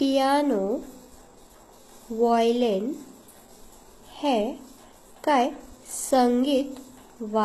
piano, violin हे कइ संगीत